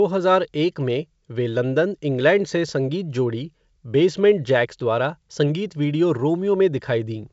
हजार एक में, वह लंदन, इंग्लैंड से संगीत जोड़ी बेसमेंट जैक्स द्वारा संगीत वीडियो 'रोमियो' में दिखाई दीं।